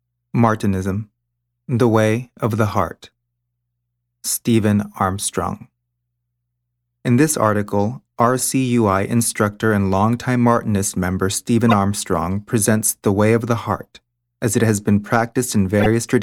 Martinism The Way of the Heart. Steven Armstrong. In this article, RCUI instructor and longtime Martinist member Steven Armstrong presents the way of the heart as it has been practiced in various